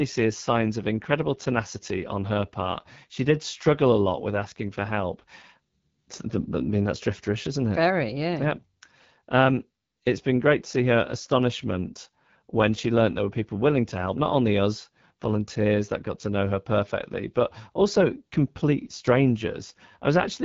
see as signs of incredible tenacity on her part, she did struggle a lot with asking for help. The, I mean, that's drifterish, isn't it? Very, yeah. Yeah. Um, it's been great to see her astonishment when she learnt there were people willing to help, not only us, volunteers that got to know her perfectly, but also complete strangers. I was actually